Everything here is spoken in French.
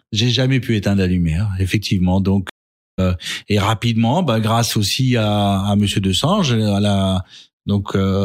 J'ai jamais pu éteindre la lumière, effectivement. Donc et rapidement, bah, grâce aussi à, à Monsieur Sange à la donc